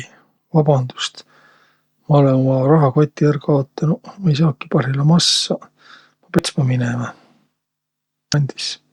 vabandust! Ma olõ uma rahakoti ärq kaotanuq. Ma ei saaki parhilla massaq. Piät otsma minemä. andis!